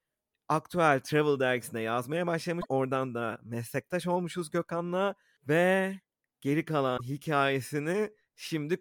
Aktüel Travel dergisine yazmaya başlamış. Oradan da meslektaş olmuşuz Gökhan'la ve geri kalan hikayesini şimdi